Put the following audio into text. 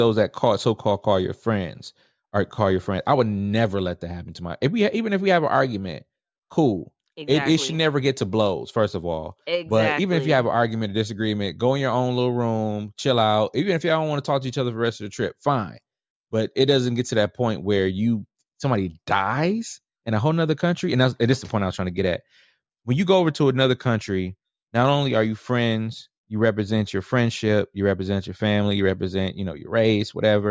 those that call so-called call your friends or call your friends i would never let that happen to my if we even if we have an argument cool. Exactly. It, it, should never get to blows, first of all. Exactly. But even if you have an argument, a disagreement, go in your own little room, chill out. Even if y'all don't want to talk to each other for the rest of the trip, fine. But it doesn't get to that point where you somebody dies in a whole nother country. And that's and this is the point I was trying to get at. When you go over to another country, not only are you friends, you represent your friendship, you represent your family, you represent, you know, your race, whatever,